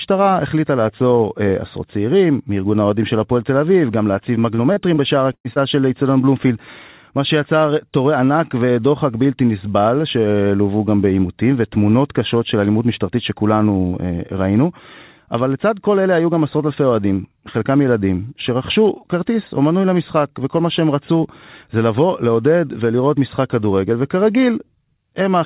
המשטרה החליטה לעצור אה, עשרות צעירים מארגון האוהדים של הפועל תל אביב, גם להציב מגנומטרים בשער הכניסה של איצטדיון בלומפילד, מה שיצר תורי ענק ודוחק בלתי נסבל, שלוו גם בעימותים ותמונות קשות של אלימות משטרתית שכולנו אה, ראינו. אבל לצד כל אלה היו גם עשרות אלפי אוהדים, חלקם ילדים, שרכשו כרטיס או מנוי למשחק, וכל מה שהם רצו זה לבוא, לעודד ולראות משחק כדורגל, וכרגיל, הם